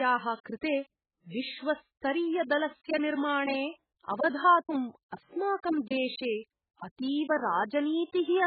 कृते विश्वस्तरीयदलस्य निर्माणे अवधातुम् अस्माकं देशे अतीव राजनीतिः